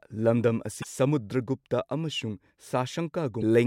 ꯂꯝꯗꯝ ꯑꯁꯤ ꯁꯃꯨꯗ꯭ꯔꯒꯨꯞꯇ ꯑꯃꯁꯨꯡ ꯁꯁꯪꯀꯒꯨꯝꯕ